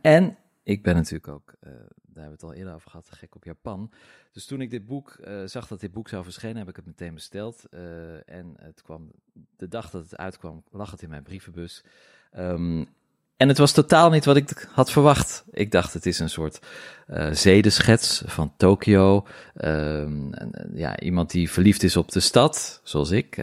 En ik ben natuurlijk ook, daar hebben we het al eerder over gehad, gek op Japan. Dus toen ik dit boek zag dat dit boek zou verschijnen, heb ik het meteen besteld. en het kwam, de dag dat het uitkwam, lag het in mijn brievenbus. En het was totaal niet wat ik had verwacht. Ik dacht, het is een soort uh, zedeschets van Tokio. Ehm, ja, iemand die verliefd is op de stad, zoals ik,